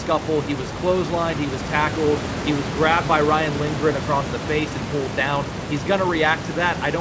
scuffle. He was clotheslined, he was tackled, he was grabbed by Ryan Lindgren across the face and pulled down. He's gonna react to that. I